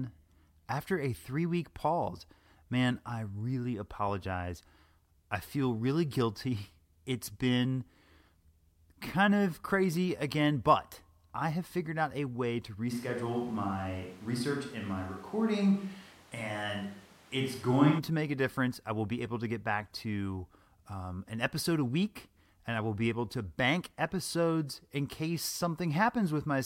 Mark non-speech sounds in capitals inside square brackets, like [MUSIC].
after a three week pause. Man, I really apologize. I feel really guilty. [LAUGHS] It's been kind of crazy again, but I have figured out a way to reschedule my research and my recording, and it's going to make a difference. I will be able to get back to um, an episode a week and I will be able to bank episodes in case something happens with my